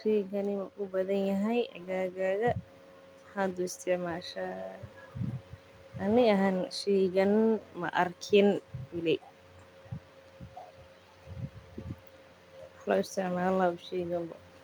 Sheygani maku badani yahay aaggaaga maxad u isticmasha ani ahan sheygan ma arkin weli waxa loo isticmalana haba shegin bo.